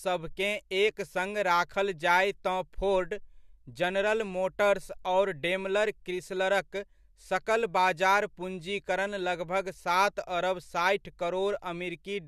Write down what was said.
सङ्ख्यासभकेँ एक सङ राखल जाय तँ फोर्ड, जनरल मोटर्स आओर डेमलर क्रिसलरक सकल बाजार पूँजीकरण लगभग सात अरब साठि करोड़ अमरीकी